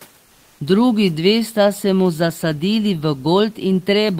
Drugi dve sta se mu zasadili v golt in trebuh.